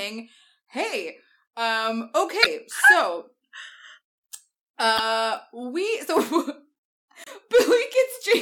hey, um, okay, so, uh, we so Billy gets